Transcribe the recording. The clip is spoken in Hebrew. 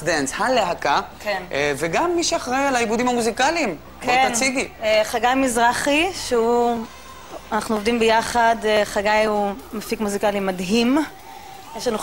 דנס, הלהקה. כן. אה, וגם מי שאחראי על העיבודים המוזיקליים. כן. בוא תציגי. אה, חגי מזרחי, שהוא... אנחנו עובדים ביחד, אה, חגי הוא מפיק מוזיקלי מדהים. יש לנו